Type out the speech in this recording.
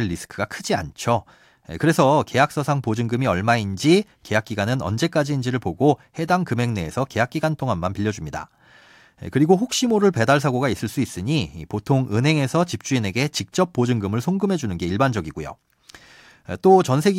리스크가 크지 않죠. 예, 그래서 계약서상 보증금이 얼마인지 계약 기간은 언제까지인지를 보고 해당 금액 내에서 계약 기간 동안만 빌려줍니다. 예, 그리고 혹시 모를 배달 사고가 있을 수 있으니 보통 은행에서 집주인에게 직접 보증금을 송금해 주는 게 일반적이고요. 예, 또 전세